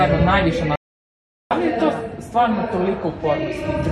zajedno najviše Da li je to stvarno toliko upornost i trud?